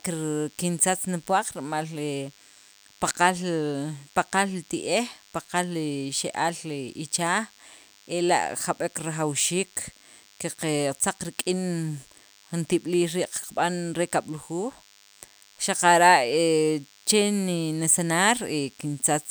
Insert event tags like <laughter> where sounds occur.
kintzatz nipuwaq rimal <hesitation> paqal li paqal li ti'ej paqal li xe'al ichaj ela' jab'ek rajawxiik qaqe qatzaq rik'in jun tib'iliil rii' qab'an re kablujuj xaqara' che nisnaar kintzatza